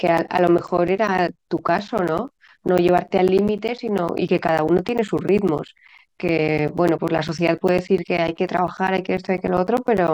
que a, a lo mejor era tu caso, ¿no? No llevarte al límite, sino y que cada uno tiene sus ritmos, que bueno, pues la sociedad puede decir que hay que trabajar, hay que esto, hay que lo otro, pero